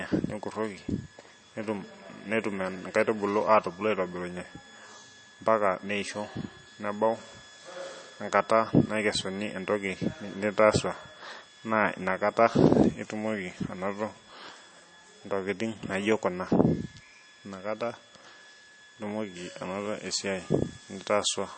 nikoroki netum kaitubulu aitobirunye mpaka neisho, nebau ekata nakesuni etoki nitaasua naa ina kata itumoki anoto tokitin najio kuna ina kata itumoki esiai nitaasua